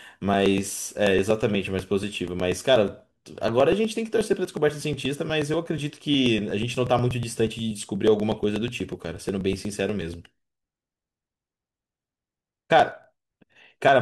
mas é exatamente mais positivo, mas cara, Agora a gente tem que torcer pra descoberta do cientista, mas eu acredito que a gente não tá muito distante de descobrir alguma coisa do tipo, cara, sendo bem sincero mesmo. Cara, Cara,